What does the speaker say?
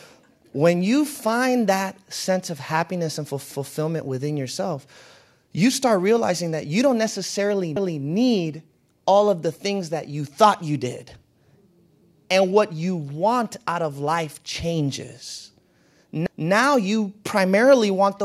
when you find that sense of happiness and fulfillment within yourself, you start realizing that you don't necessarily need all of the things that you thought you did. And what you want out of life changes. Now you primarily want